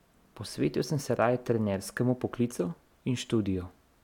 Posvetil sem se raje trenerskemu poklicu in študiju.